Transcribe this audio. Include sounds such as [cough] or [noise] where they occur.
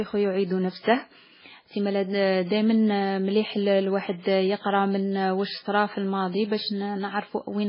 يعيد نفسه. تسمالا [hesitation] دايما مليح الـ الواحد يقرا من وش صرا في الماضي باش نـ نعرفو وين